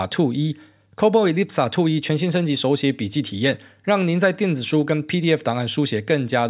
Two 一。Cobol Elipsa Two 一全新升级手写笔记体验，让您在电子书跟 PDF 档案书写更加